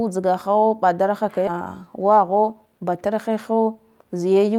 ustgaho ɓada la ha ka waho ba tar he ho ya